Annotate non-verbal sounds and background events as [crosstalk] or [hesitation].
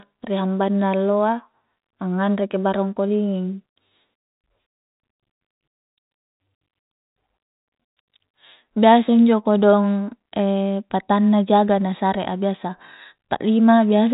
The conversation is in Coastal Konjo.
ri hambang na alloa angnganre ki barongko dinging biasa injo kodong [hesitation] patanna jaga na sare a biasa ta lima biasa